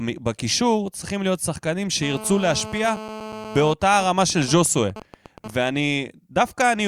בקישור, צריכים להיות שחקנים שירצו להשפיע באותה הרמה של ז'וסואה. ואני, דווקא אני